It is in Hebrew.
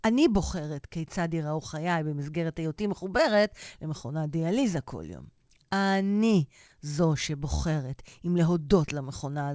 אני בוחרת כיצד ייראו חיי במסגרת היותי מחוברת למכונת דיאליזה כל יום. אני זו שבוחרת אם להודות למכונה